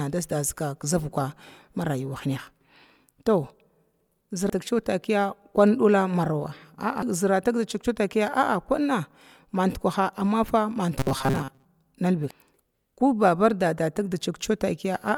dasgasiga tivuka ma rayuwa hinaha, to zəra taga takiya kun dula marawai zəra tagda daga kuna ma dikwah ma zinkwa naibi kobabar di daada tagda dag